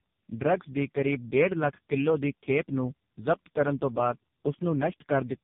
drugs ਦੀ ਕਰੀਬ ਡੇਢ ਲੱਖ ਕਿਲੋ ਦੀ ਖੇਪ ਨੂੰ ਜ਼ਬਤ ਕਰਨ ਤੋਂ ਬਾਅਦ ਉਸ ਨੂੰ ਨਸ਼ਟ ਕਰ ਦਿੱਤਾ